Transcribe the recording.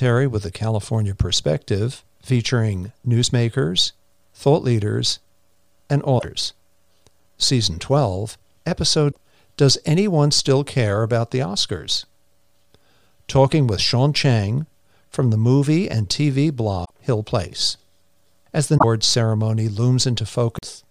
with a California perspective featuring newsmakers, thought leaders, and authors. Season 12, Episode Does anyone still care about the Oscars? Talking with Shaun Chang from the movie and TV blog Hill Place. As the Awards ceremony looms into focus month,